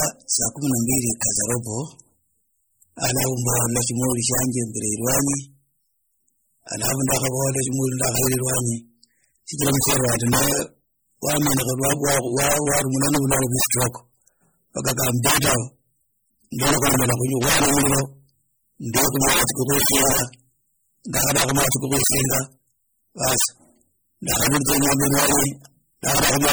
saa kumi na mbiri kasorobo mbohola shimoli shyanje mbilairwanyi alafu ndakhabohola shimori shyanje mbila irwanyi shijira mshiere wan di naye wamenya, warumulwa no bulwale bwa stroke baga khabida ndole khuli nyalakhubwana muliro ndekhu matsi kho khwisinga, nda kahrakhu matsi kho khiwisinga baas nda kharwitsa eng’ombe erwanyi nda kharakhu matsi